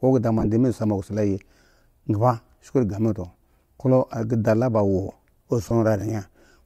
keda mo ande so seyi gimaba shku keda mi he to klo kea ba wo esson raren